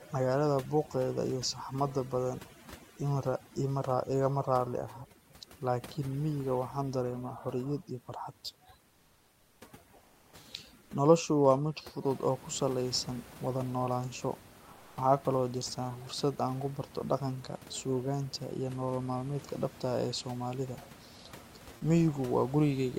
Magaalada buuqeeda iyo saxmadda badan igama raalli aha, laakiin miyiga waxaan dareemaa xorriyad iyo farxad. Noloshu waa mid fudud oo ku salaysan wada noolaansho. Waxaa kaloo jirta fursad aan ku barto dhaqanka, suugaanta, iyo nolol maalmeedka dhabta ah ee Soomaalida. Miyigu waa gurigayga